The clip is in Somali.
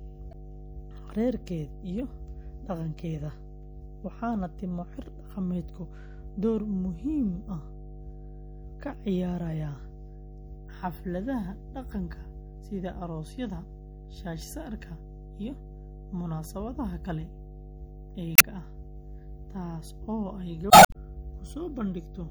reerkeed iyo dhaqankeeda, waxaana timo-xir dhaqameedku door muhiim ah ka ciyaaraa xafladaha dhaqanka sida aroosyada, shaash-saarka, iyo munaasabadaha kale ee ah, taas oo ay ku soo bandhigto